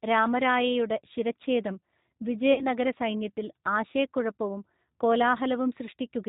രാമരായയുടെ ശിരച്ഛേദം വിജയനഗര സൈന്യത്തിൽ ആശയക്കുഴപ്പവും കൊലാഹലവും സൃഷ്ടിക്കുകയും